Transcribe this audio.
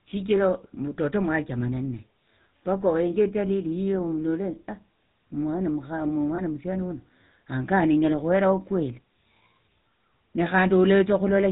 shichira toto mwachamana neye paka oyenje etalili yiye olole omwana omukha omwana musiani huno hango hano enyala okhuheraho kweli nekhandi oletsa okhulola